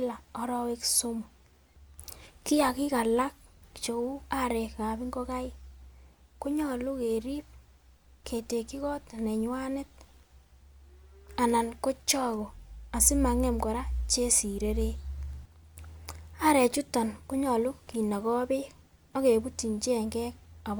kila orowek somok. kiyagik alak cheu arekab ingokaik konyolu kerib keteki kot nenywanet anan ko choko asimangem koraa chesireret, arek chuton konyolu kinogo beek ak kebutyin chengek